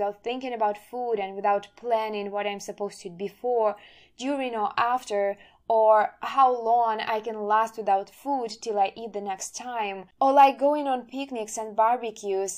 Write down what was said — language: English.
without thinking about food and without planning what I'm supposed to do before, during or after, or how long I can last without food till I eat the next time, or like going on picnics and barbecues